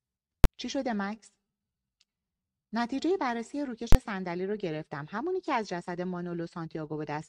چی شده مکس نتیجه بررسی روکش صندلی رو گرفتم همونی که از جسد مانولو سانتیاگو به دست